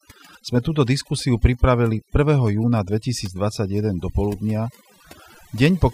sme túto diskusiu pripravili 1. júna 2021 do poludnia, deň po